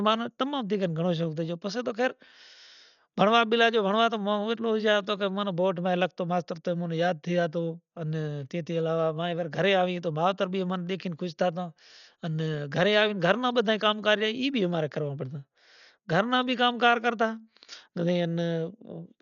منا تمام دیکھے گھڑون شئوں تو پسے تو خیر بھنڑوا بھی لا جیو بھنڑوا توں ما ودھ موں جا تو کہ من بورڈ ماھے لاگتو تو ماستر موں نے یاد تھیا توں من تے تھی علاوہ گھرے آوی تو بہاتر بھی ہمیں دیکھن خوش تھا تا انے گھرے آوی گھر ما بدھائے کام کار ای بھی ہمارے کروا پڑتا۔ گھر نا بھی کام کار کرتا انی انا